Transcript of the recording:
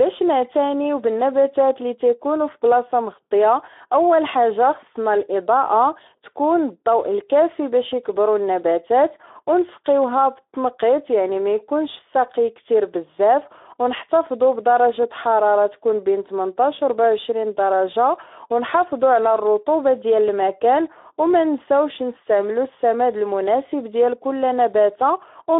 باش نعتانيو بالنباتات لتيكونو فبلاصة مغطية اول حاجة خصنا الاضاءة يكون الضوء الكافي باش اكبرو النباتات و نسقيوها بالتنقيط يعني ميكونش السقي كتير بزاف و نحتافضو على درجة حرارة تكون بين تمنتاش و ربعة وعشرين درجة و نحافضو على رطوبة المكان و مانساوش نستعملو السمد المناسب ديال كل نبتة و